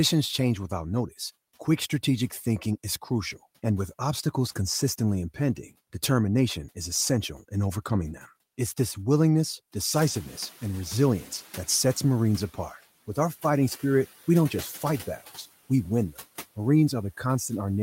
conditions change without notice, quick strategic thinking is crucial. And with obstacles consistently impending, determination is essential in overcoming them. It's this willingness, decisiveness, and resilience that sets Marines apart. With our fighting spirit, we don't just fight battles, we win them. Marines are the constant our